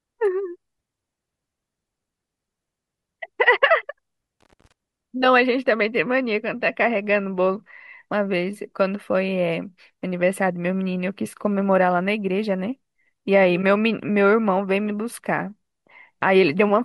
Não, a gente também tem mania quando tá carregando o bolo. Uma vez, quando foi, eh, aniversário do meu menino, eu quis comemorar lá na igreja, né? E aí, meu, men- meu irmão veio me buscar. Aí ele deu uma